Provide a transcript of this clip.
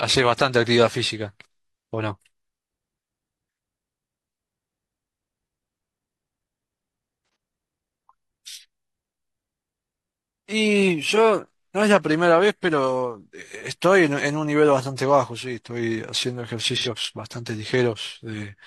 haces bastante actividad física, ¿o no? Y yo, no es la primera vez, pero eh, estoy en, en un nivel bastante bajo, sí, estoy haciendo ejercicios bastante ligeros. de-